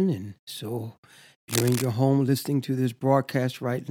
and so you're in your home listening to this broadcast right now.